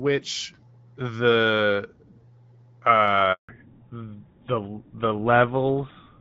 which the uh, the the levels